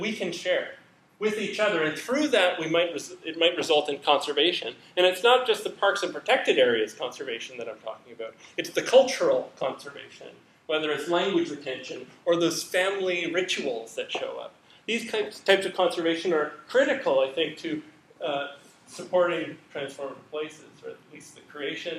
we can share with each other, and through that we might it might result in conservation. And it's not just the parks and protected areas conservation that I'm talking about. It's the cultural conservation, whether it's language retention or those family rituals that show up. These types, types of conservation are critical, I think, to uh, supporting transformative places, or at least the creation